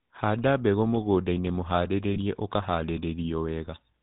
Handa mbegũ mũgũndainĩ mũharĩrie ũharĩirio wega.